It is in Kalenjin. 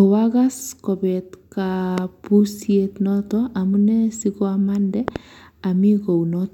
Koagas kobet kapuset noton amune si ko amande ami kounoton